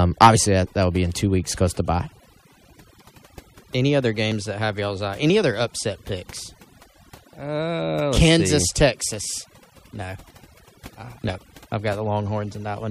Um, obviously, that, that will be in two weeks because to buy. Any other games that have y'all's eye? Any other upset picks? Uh, Kansas, see. Texas. No. Uh, no. I've got the Longhorns in that one.